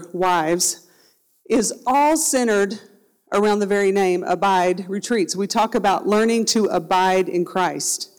wives, is all centered around the very name Abide Retreats. We talk about learning to abide in Christ